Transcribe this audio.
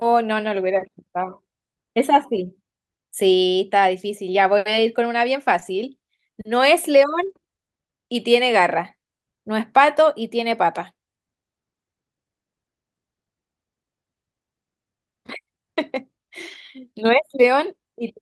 no, no lo hubiera achuntado. Es así. Sí, está difícil. Ya voy a ir con una bien fácil. No es león y tiene garra. No es pato y tiene pata. No es león y